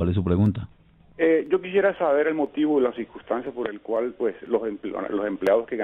¿cuál es su pregunta? Eh, yo quisiera saber el motivo y la circunstancia por el cual pues los, los empleados que